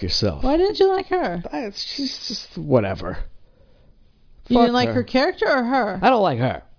yourself. Why didn't you like her? She's just, just whatever. You Fuck didn't like her. character or her? I don't like her.